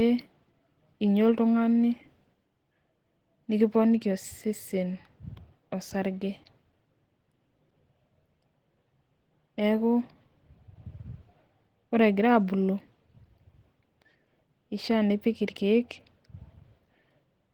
inyia oltungani, nikiponiki osesen osarge. neeku ore egira aabulu. ishaa nipik irkek.